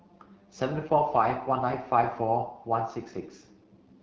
seven four five one nine five four one six six